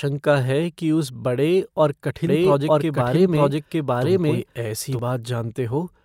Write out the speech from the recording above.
आशंका है कि उसे बड़े और कठिन प्रोजेक्ट के बारे में तुम कोई ऐसी बात जानते हो